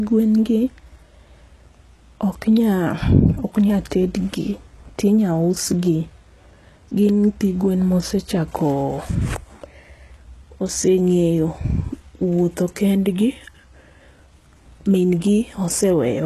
gwen gi ok nya ok nya tedgi tinya usgi. Gin nyithi gwen mosechako oseng'eyo wuotho kendgi min gi oseweyo